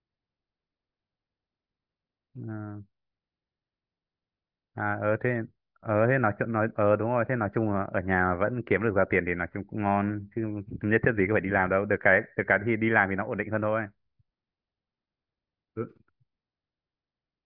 Ừ. À ờ thế ờ thế nói chuyện nói ờ đúng rồi, thế nói chung là ở nhà vẫn kiếm được ra tiền thì nói chung cũng ngon chứ nhất thiết gì cứ phải đi làm đâu, được cái được cái thì đi làm thì nó ổn định hơn thôi. Ừ.